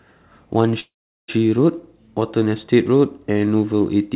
Wan Shih Road Watten Estate Road and Nouvel